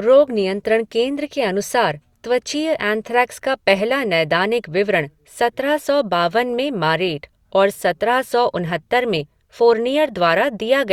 रोग नियंत्रण केंद्र के अनुसार त्वचीय एंथ्रेक्स का पहला नैदानिक विवरण सत्रह सौ बावन में मारेट और सत्रह सौ उनहत्तर में फ़ोरनियर द्वारा दिया